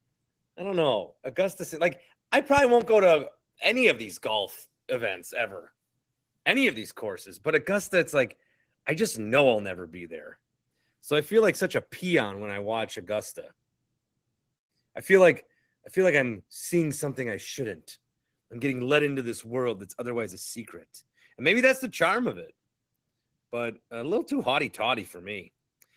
I don't know. Augusta like I probably won't go to any of these golf events ever. Any of these courses, but Augusta it's like I just know I'll never be there. So I feel like such a peon when I watch Augusta. I feel like I feel like I'm seeing something I shouldn't. I'm getting led into this world that's otherwise a secret. And maybe that's the charm of it, but a little too haughty toddy for me.